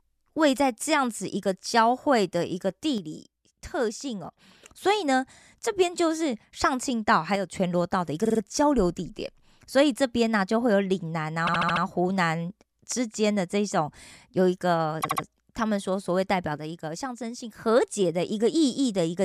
位在这样子一个交汇的一个地理特性哦，所以呢，这边就是上庆道还有全罗道的一个交流地点，所以这边呢就会有岭南啊、湖南之间的这种有一个。他们说，所谓代表的一个象征性和解的一个意义的一个